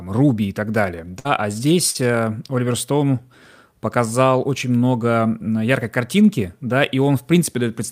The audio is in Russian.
«Руби» и так далее, да, а здесь э, Оливер Стоун показал очень много яркой картинки, да, и он, в принципе, дает